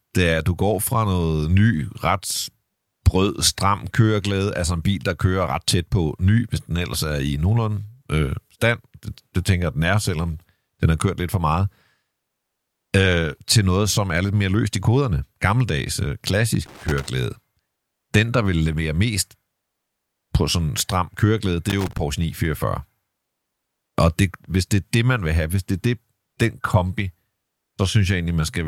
det er, at du går fra noget ny, ret brød, stram køreglæde, altså en bil, der kører ret tæt på ny, hvis den ellers er i nogenlunde øh, stand. Det, det tænker jeg, den er, selvom den har kørt lidt for meget. Øh, til noget, som er lidt mere løst i koderne. Gammeldags, øh, klassisk køreglæde. Den, der vil levere mest på sådan en stram køreglæde, det er jo Porsche 944. Og det, hvis det er det, man vil have, hvis det er det, den kombi, så synes jeg egentlig, man skal